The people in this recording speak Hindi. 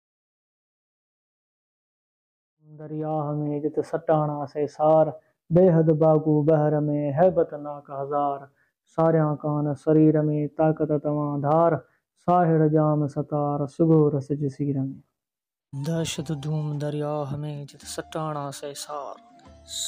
या साथी दहशत धूम दरियाह में जित सटाणा से सार बेहद बागू बहर में हैबत नाक हज़ार सारिया कान शरीर में ताकत तवां धार साहिर जाम सतार सुगो रस जसीर में दहशत धूम दरिया हमें जित सटाणा से सार